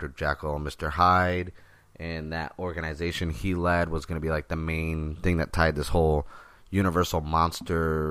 Jekyll, Mister Hyde, and that organization he led was going to be like the main thing that tied this whole Universal monster